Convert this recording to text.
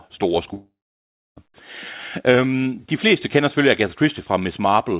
store Øhm, de fleste kender selvfølgelig Agatha Christie fra Miss Marple